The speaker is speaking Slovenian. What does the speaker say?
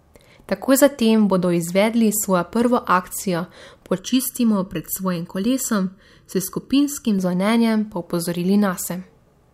Takoj zatem bodo izvedli svojo prvo akcijo Počistimo pred svojim kolesom, s skupinskim zvonjenjem pa opozorili nase.